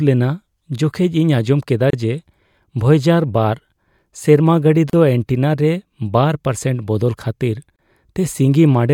ᱞᱮᱱᱟ ᱡᱚᱠᱷᱮᱡ ᱤᱧ ᱟᱸᱡᱚᱢ ᱠᱮᱫᱟ ᱡᱮ ᱵᱷᱚᱭᱮᱡᱟᱨᱼ᱒ ᱥᱮᱨᱢᱟ ᱜᱟᱹᱰᱤ ᱫᱚ ᱮᱹᱱᱴᱮᱱᱟ ᱨᱮ ᱒% ᱵᱚᱫᱚᱞ ᱠᱷᱟᱹᱛᱤᱨ ᱛᱮ ᱥᱤᱸᱜᱤ ᱢᱟᱺᱰᱮᱨ